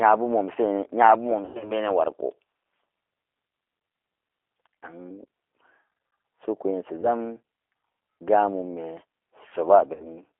momsenere nyabu momsena warikoh an su'uku nyesa jam gaan mume sobbaben.